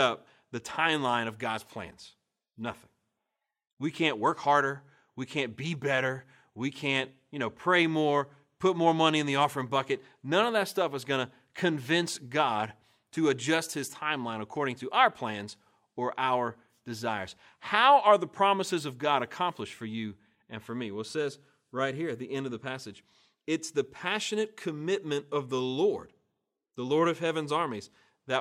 up the timeline of God's plans. Nothing. We can't work harder. We can't be better. We can't, you know, pray more, put more money in the offering bucket. None of that stuff is going to convince God to adjust his timeline according to our plans or our desires. How are the promises of God accomplished for you and for me? Well, it says right here at the end of the passage it's the passionate commitment of the Lord, the Lord of heaven's armies, that